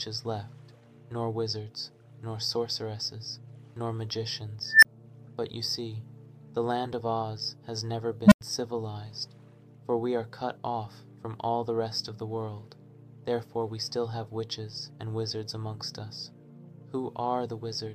witches left, nor wizards, nor sorceresses, nor magicians. But you see, the land of Oz has never been civilized, for we are cut off from all the rest of the world. Therefore, we still have witches and wizards amongst us. Who are the wizards?